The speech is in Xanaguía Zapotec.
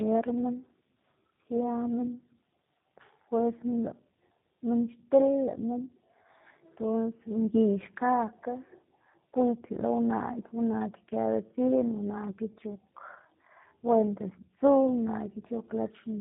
minn sia minn, despuesna lëꞌ minn xdil lëꞌ minn entonces mgiy xkakga, gwiydlá lo unaꞌ ki unaꞌ ki këda dziꞌn unaꞌ ki c̲h̲ok wen sdzu, unaꞌ ki c̲h̲ok lac̲h̲